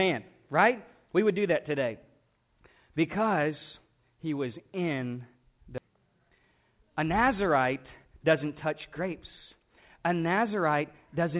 man, right? We would do that today because he was in the A Nazarite doesn't touch grapes. A Nazarite doesn't